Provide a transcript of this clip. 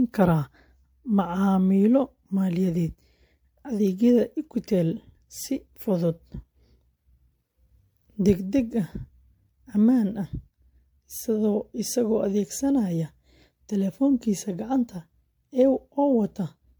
karaa macaamilo maaliyadeed adeegyada si fudud, degdeg ah, ammaan ah, isagoo adeegsanaya taleefankiisa gacanta oo wata